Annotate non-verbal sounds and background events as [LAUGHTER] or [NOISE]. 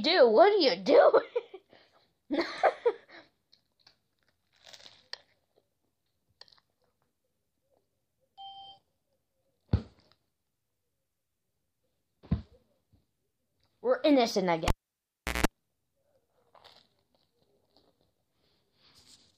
do? What are you doing? [LAUGHS] We're innocent again.